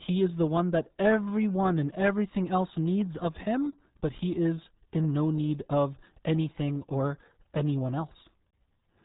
He is the one that everyone and everything else needs of him, but he is in no need of anything or anyone else.